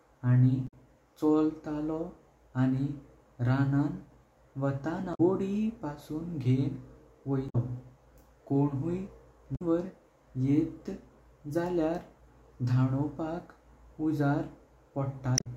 आनी चोलतलो आनी राणां वटाना बोडी पासून घेण वालतो कोण हुवे जनवार येत जाळ्यार धनोपक उजाड पोतले।